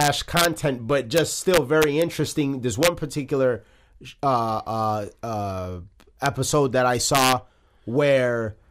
ash content, but just still very interesting. There's one particular uh, uh, uh, episode that I saw where